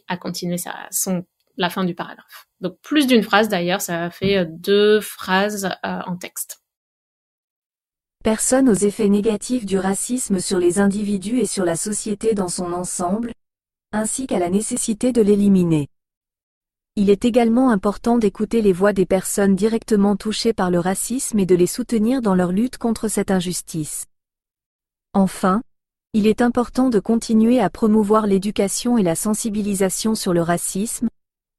a continué son, la fin du paragraphe. Donc plus d'une phrase d'ailleurs, ça a fait euh, deux phrases euh, en texte personne aux effets négatifs du racisme sur les individus et sur la société dans son ensemble, ainsi qu'à la nécessité de l'éliminer. Il est également important d'écouter les voix des personnes directement touchées par le racisme et de les soutenir dans leur lutte contre cette injustice. Enfin, il est important de continuer à promouvoir l'éducation et la sensibilisation sur le racisme,